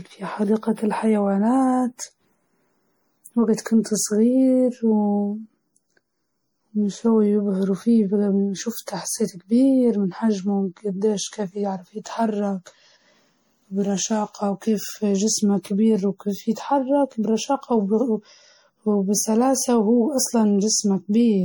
مزرعة في أوروبا، منظرها كان يخليك توقف وتتفرج عليها بدون ما تمل.